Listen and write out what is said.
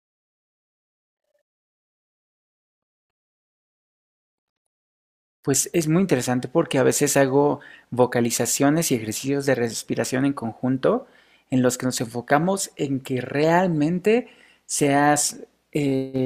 Pues es muy interesante porque a veces hago vocalizaciones y ejercicios de respiración en conjunto en los que nos enfocamos en que realmente seas eh,